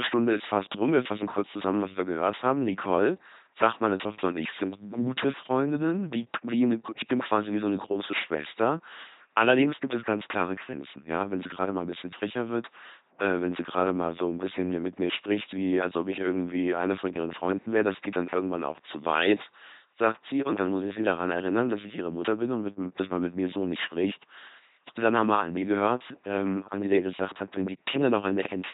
Stunde ist fast rum. Wir fassen kurz zusammen, was wir gehört haben. Nicole sagt, meine Tochter und ich sind gute Freundinnen. Wie, wie eine, ich bin quasi wie so eine große Schwester. Allerdings gibt es ganz klare Grenzen. Ja, wenn sie gerade mal ein bisschen frecher wird, äh, wenn sie gerade mal so ein bisschen mit mir spricht, wie als ob ich irgendwie einer von ihren Freunden wäre, das geht dann irgendwann auch zu weit, sagt sie. Und dann muss ich sie daran erinnern, dass ich ihre Mutter bin und mit, dass man mit mir so nicht spricht. Dann haben wir Andi gehört, ähm, Andi, der gesagt hat, wenn die Kinder noch in der